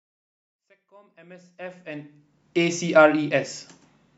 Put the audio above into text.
SecCom M S F and A C R E S